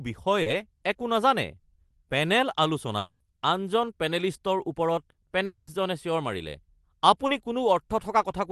বিষয়ে একো নাজানে, পেনেল আলোচনাৰ আনজন পেনেলিষ্টৰ ওপৰত পেনেলিষ্টজনে চিঞৰ মাৰিলে। "আপুনি কোনো অৰ্থ থকা কথা